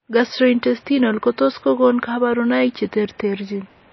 Gastrointestinal kotot ko gon kabarunaik che terterchin